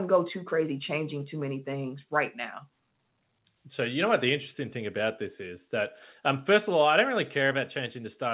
go too crazy changing too many things right now. So you know what the interesting thing about this is that um, first of all, I don't really care about changing the starting